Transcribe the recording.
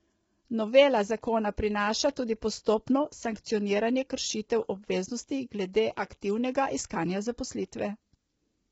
Novela zakona prinaša tudi postopno sankcioniranje kršitev obveznosti glede aktivnega iskanja zaposlitve.